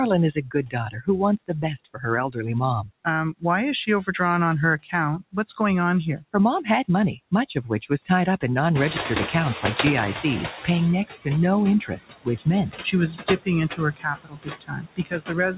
Marilyn is a good daughter who wants the best for her elderly mom. Um, why is she overdrawn on her account? What's going on here? Her mom had money, much of which was tied up in non registered accounts like GICs, paying next to no interest, which meant she was dipping into her capital big time because the residence